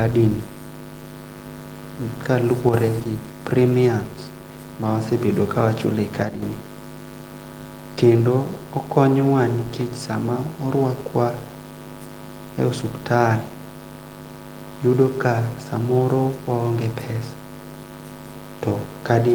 kadi ni kaluore gi premiums ma wasebedo ka wachulo e kadini kendo okonyowa ni kech sama orwakwa e osuptal yudo ka samo waong'e pesa to kadi